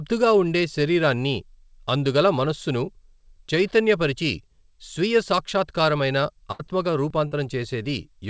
స్థబ్దుగా ఉండే శరీరాన్ని అందుగల మనస్సును చైతన్య పరిచి స్వీయ సాక్షాత్కారమైన ఆత్మగా రూపాంతరం చేసేది